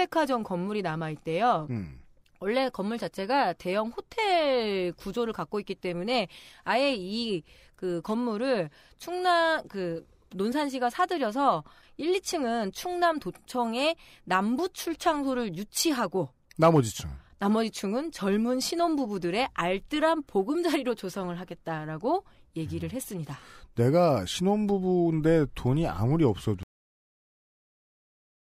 건물이 남아 있대요. 음. 원래 건물 자체가 대형 호텔 구조를 갖고 있기 때문에 아예 이 그 건물을 충남 그 논산시가 사들여서 1, 2층은 충남 도청의 남부 출창소를 유치하고 나머지 층 나머지 층은 젊은 신혼부부들의 알뜰한 보금자리로 조성을 하겠다라고 얘기를 음. 했습니다. 내가 신혼부부인데 돈이 아무리 없어도요. 1층에